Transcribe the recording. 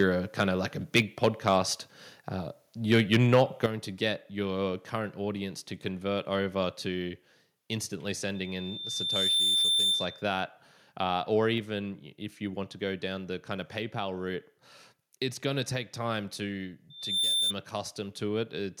you're a kind of like a big podcast uh, you're you're not going to get your current audience to convert over to instantly sending in satoshis or things like that, uh, or even if you want to go down the kind of PayPal route, it's going to take time to to get them accustomed to it. It's